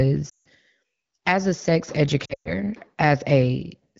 because okay. as a sex educator, as a